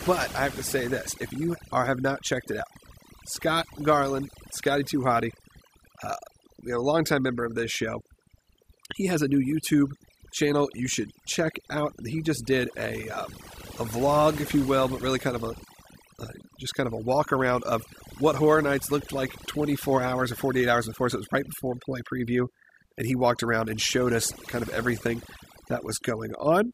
But I have to say this: if you are, have not checked it out, Scott Garland, Scotty Too Hottie, uh, you know, longtime member of this show, he has a new YouTube channel you should check out. He just did a uh, a vlog, if you will, but really kind of a uh, just kind of a walk around of what Horror Nights looked like 24 hours or 48 hours before. So it was right before play preview, and he walked around and showed us kind of everything that was going on.